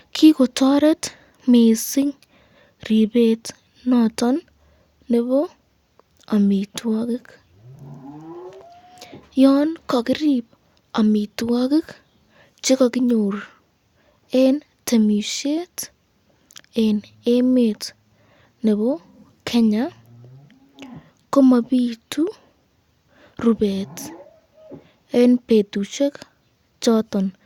kikotoret mising ripet noton nebo amitwokik, yon kakiri amitwokik chekakingor eng temisyet eng emet nebo Kenya, komabitu eng betushek choton